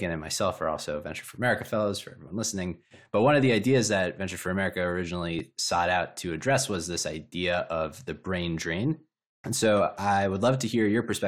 and myself are also Venture for America fellows for everyone listening. But one of the ideas that Venture for America originally sought out to address was this idea of the brain drain. And so I would love to hear your perspective